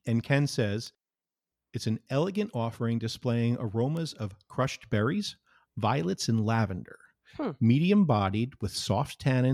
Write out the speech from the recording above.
and Ken says it's an elegant offering displaying aromas of crushed berries, violets, and lavender. Hmm. Medium bodied with soft tannins